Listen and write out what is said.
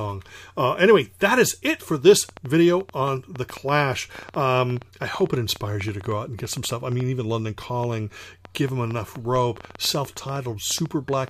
song. Uh, anyway, that is it for this video on The Clash. Um, I hope it inspires you to go out and get some stuff. I mean, even London Calling, Give 'Em Enough Rope, self-titled Super Black